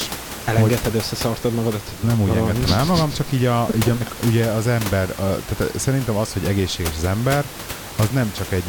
Elengedted, hogy... összeszartad magadat? Nem úgy valahogy. engedtem el magam, csak így, a, így amik, ugye az ember, a, tehát szerintem az, hogy egészséges az ember, az nem csak egy,